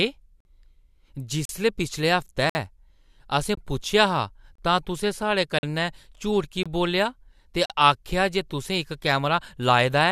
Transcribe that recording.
जिसलै पिछले हफ्तै असें पुच्छेआ हा तां तुसें साढ़े कन्नै झूठ की बोल्लेआ ते आखेआ जे तुसें इक कैमरा लाए दा